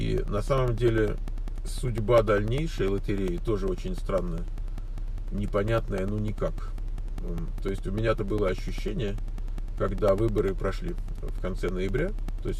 И на самом деле судьба дальнейшей лотереи тоже очень странная, непонятная, ну никак. То есть у меня-то было ощущение, когда выборы прошли в конце ноября, то есть